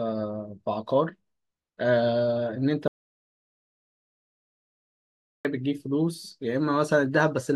آه، في عقار آه ان انت بتجيب فلوس يا اما مثلا الذهب بس